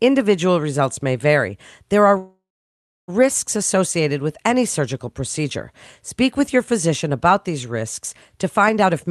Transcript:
Individual results may vary. There are risks associated with any surgical procedure. Speak with your physician about these risks to find out if